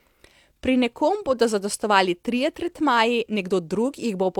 Pri nekom bodo zadostovali trije tretmaji, nekdo drug jih bo